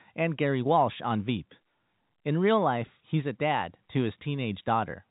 and Gary Walsh on Veep. In real life, he's a dad to his teenage daughter,